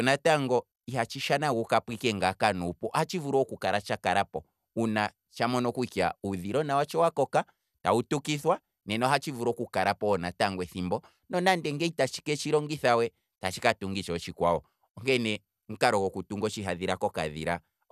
natango ihatshi shanagupo ike ngaaka nuupu, ohatshi vulu wo okukala tsha kalapo uuna tsha mono kutya uudhilona watsho owa koka, tawu tukithwa, nena ohatshi vulu oku kalapo wo natango ethimbo, nonde ne itaye tshilongitha we, taya ka tunga itshee otshi kwawo, onkene omukalo goku tunga otshi hadhila kokadhila,